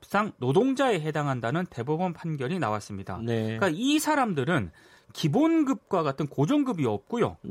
노동자에 해당한다는 대법원 판결이 나왔습니다. 네. 그러니까 이 사람들은 기본급과 같은 고정급이 없고요.